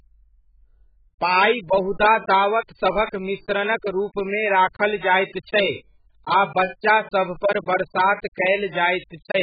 पाइ बहुधा दावतसभक मिश्रणक रूपमे राखल जाइत छै आ बच्चासभपर बरसात कयल जाइत छै।